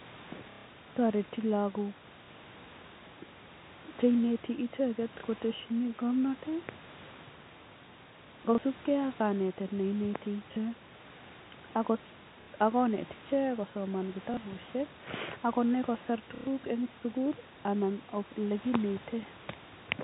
Toreti lagok cheineti icheget kotesheni ng'omnatet kosibge ak kanetet ne ineti ichek. Ak konet ichek kosoman kitabushek ak konai kosir tuguk en sugul anan ole kineten.